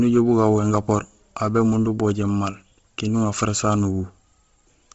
ujoow bu gawuhéén gapoor, aw bémunde ubojéén maal kindi uŋa furaas fafu nuwu